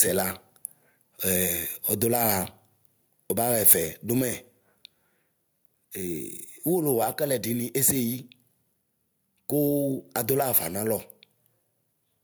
la, ɛɛ ɔdulaɣa ɔbaɣɛfɛ dumɛ. uwolowu akalɛdini ɛsɛyi kuu adu laɣafa nalɔ.